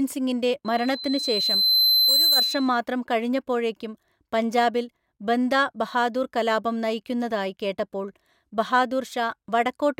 സിങ്ങിൻ്റെ മരണത്തിനുശേഷം ഒരു വർഷംമാത്രം കഴിഞ്ഞപ്പോഴേയ്ക്കും പഞ്ചാബിൽ ബന്ദാ ബഹാദൂർ കലാപം നയിക്കുന്നതായി കേട്ടപ്പോൾ ബഹാദൂർ ഷാ വടക്കോട്ട്